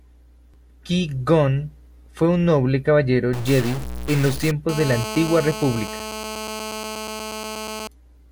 Qui-Gon fue un noble Caballero Jedi en los tiempos de la Antigua República.